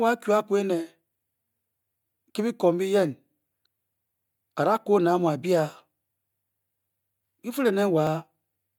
ara ku onel amu abia infelen ne ula